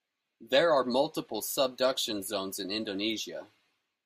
There are multiple subduction zones in Indonesia.